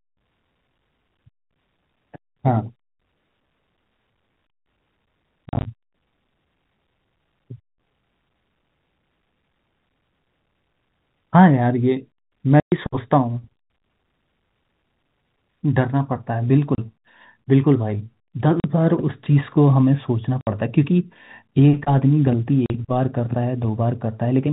हाँ हाँ हाँ यार ये मैं भी सोचता हूँ डरना पड़ता है बिल्कुल बिल्कुल भाई दस बार उस चीज़ को हमें सोचना पड़ता है क्योंकि एक आदमी गलती एक बार करता है दो बार करता है लेकिन